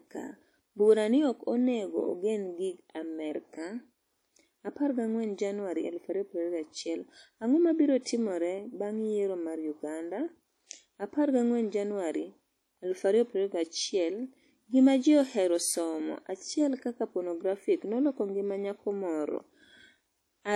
bura ni ok onego ogen gi Amerka? 14 Januar 2021 Ang'o mabiro timore bang' yiero mar Uganda? 14 Januar 2021 Gima Ji Ohero Somo 1 Kaka Ponografi Noloko Ngima Nyako Moro